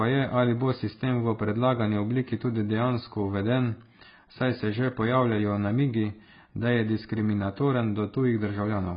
pa je, ali bo sistem v predlagani obliki tudi dejansko uveden, saj se že pojavljajo namigi, da je diskriminatoren do tujih državljanov.